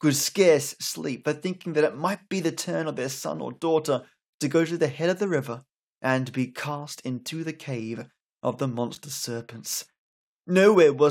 could scarce sleep for thinking that it might be the turn of their son or daughter to go to the head of the river and be cast into the cave of the monster serpents. Nowhere was